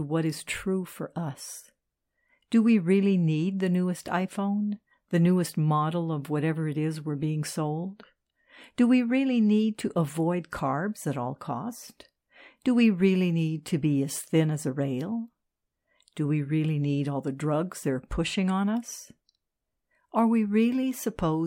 what is true for us. Do we really need the newest iPhone, the newest model of whatever it is we're being sold? Do we really need to avoid carbs at all cost? Do we really need to be as thin as a rail? Do we really need all the drugs they're pushing on us? Are we really supposed